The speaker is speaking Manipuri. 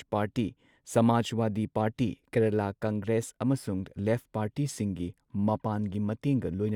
party, Samajwadi party, Kerala Congress, ꯑꯃꯁꯨꯡ ꯂꯦꯐꯠ ꯄꯥꯔꯇꯤꯁꯤꯡꯒꯤ ꯃꯄꯥꯟꯒꯤ ꯃꯇꯦꯡꯒ ꯂꯣꯏꯅꯅ